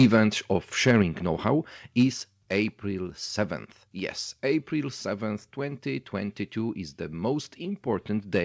event of sharing know-how is April 7th. Yes, April 7th, 2022 is the most important day